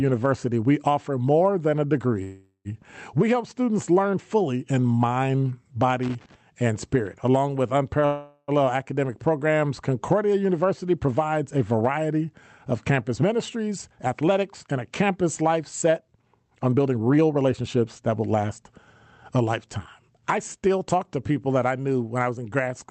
University, we offer more than a degree. We help students learn fully in mind, body, and spirit. Along with unparalleled academic programs, Concordia University provides a variety of campus ministries, athletics, and a campus life set on building real relationships that will last a lifetime. I still talk to people that I knew when I was in grad